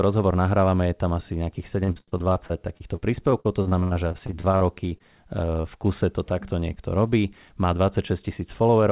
rozhovor nahrávame, je tam asi nejakých 720 takýchto príspevkov, to znamená, že asi 2 roky v kuse to takto niekto robí, má 26 tisíc followerov,